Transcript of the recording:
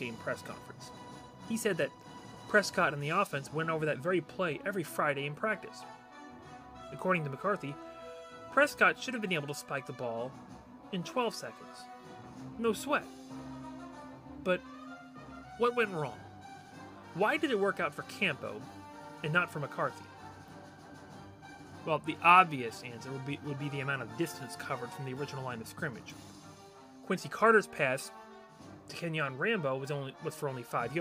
press conference. He said that Prescott and the offense went over that very play every Friday in practice. According to McCarthy, Prescott should have been able to spike the ball in 12 seconds. No sweat. But what went wrong? Why did it work out for Campo and not for McCarthy? Well, the obvious answer would be, would be the amount of distance covered from the original line of scrimmage. Quincy Carter's pass to Ken-Yon Rambo was only was for only five